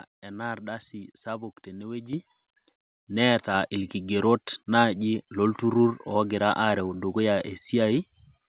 ena ardasi sapuk tenewueji neeta ilkigerot naji lolturrur oogira areu dukuya esiai